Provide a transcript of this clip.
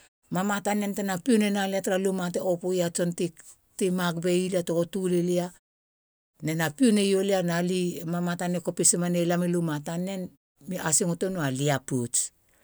Mama tanen tena pio nena lia tara luma te opuia tson ti- ti mak beilia tego töli lia. Nena pio neou lia na li, mama tanen e kopisima ne lami luma tanen, mi asingoto nou alia pouts.